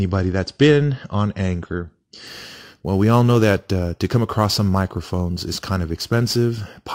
anybody that's been on Anchor. Well, we all know that uh, to come across some microphones is kind of expensive.